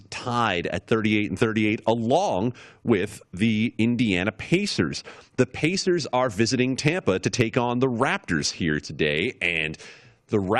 tied at 38 and 38, along with the Indiana Pacers. The Pacers are visiting Tampa to take on the Raptors here today. And the